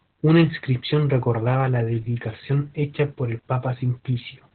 Una inscripción recordaba la dedicación hecha por el papa Simplicio.